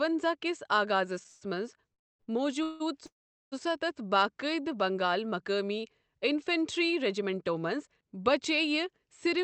ونزاہ کِس آغازس منٛز موجودٕ ژُستتھ باقٲعدٕ بنگال مقٲمی انفنٹری رجمنٹو منٛز بچے یہِ صِرف